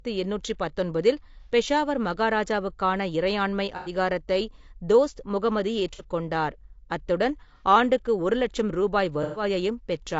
எண்ணூற்றி பத்தொன்பதில், பெஷாவர் மகாராஜாவுக்கான இறையாண்மை அதிகாரத்தை தோஸ்த் முகமது ஏற்றுக்கொண்டார், அத்துடன் ஆண்டுக்கு ஒரு லட்சம் ரூபாய் வருவாயையும் பெற்றார்.